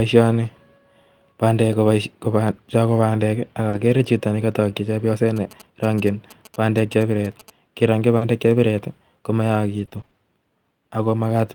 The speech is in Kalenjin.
boishoni, chon ko bandek ak agere chito nekotokyii chepyoset nii bandek, kirongyii bandek chebiret komaam kit, ako magat